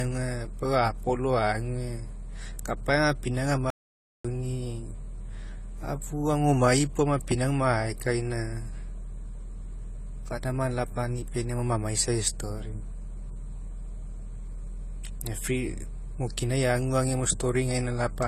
pau a'apolo ague kapai agapinauga mafe agafauni'i afuagomai puo aga pinauga aoma aekainia father man lapa'ani penia aga mamaisai e'story e'free mo kinai aguagwmo story gaina lapa'ani